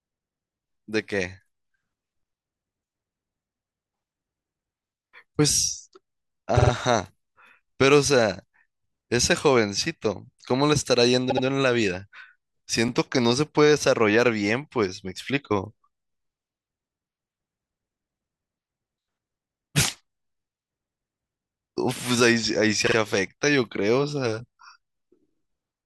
de que, pues, ajá, pero o sea, ese jovencito, ¿cómo le estará yendo en la vida? Siento que no se puede desarrollar bien, pues, me explico. Uf, pues ahí, sí- ahí se afecta, yo creo, o sea,